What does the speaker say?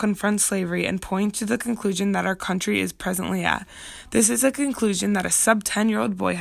confront slavery and point to the conclusion that our country is presently at. This is a conclusion that a sub 10 year old boy